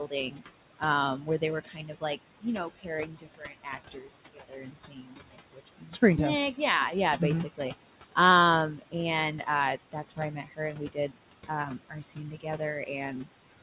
Building um, where they were kind of like you know pairing different actors together and seeing like which one screen test. Yeah, yeah, mm-hmm. basically. Mm-hmm. Um, and uh, that's where I met her, and we did um, our scene together, and